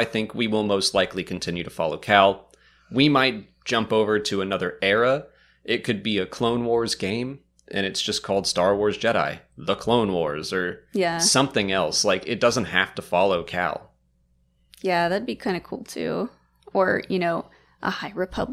think we will most likely continue to follow cal we might jump over to another era it could be a clone wars game and it's just called star wars jedi the clone wars or yeah. something else like it doesn't have to follow cal yeah that'd be kind of cool too or you know a High Republic